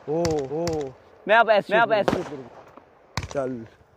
ओ मैं आप ऐसे शूट करूँगा चल